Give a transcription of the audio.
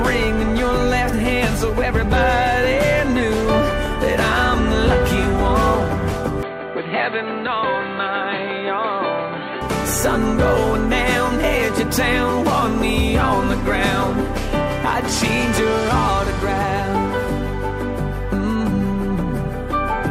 ring in your left hand So everybody knew That I'm the lucky one With heaven on my arm Sun going down, head of town Want me on the ground I'd change your autograph